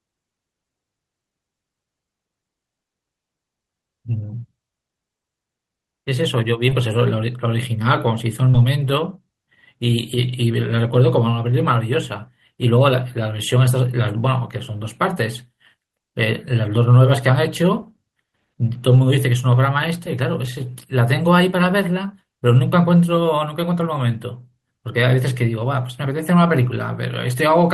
mm, es eso, yo vi pues eso, la, ori- la original, cuando se hizo en el momento, y, y, y la recuerdo como una película maravillosa. Y luego la, la versión, estas, las, bueno, que son dos partes, eh, las dos nuevas que han hecho. Todo el mundo dice que es una obra maestra y claro, es, que la tengo ahí para verla, pero nunca encuentro, nunca encuentro el momento. Porque hay veces que digo, va, pues me apetece una película, pero estoy algo